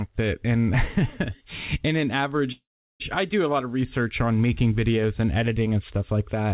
that in in an average, I do a lot of research on making videos and editing and stuff like that,